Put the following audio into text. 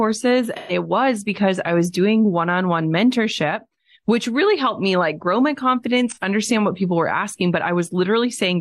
courses. And it was because I was doing one on one mentorship which really helped me like grow my confidence, understand what people were asking. But I was literally saying